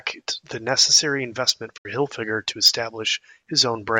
backed the necessary investment for Hilfiger to establish his own